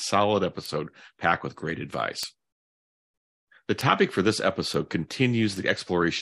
solid episode packed with great advice. The topic for this episode continues the exploration